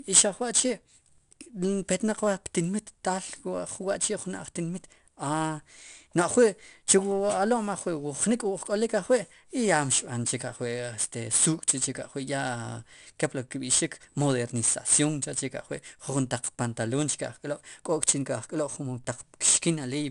ix aj wa'chi' inpetnaq wa ptinmit taal uj ajwa'chi' ptinmit aa no'j ajwi'chuwu alo'm ajwi' jnik'wu ojk'olik ajwi' i ya mxb'anchik ajwi' suuk chik ajwi' ya kepli kb'i'xik modernización cha'chik ajwi' jujun pantaloom chke ajk'lob' k'okchke ajk'lob' jujuntaq pixkin aleey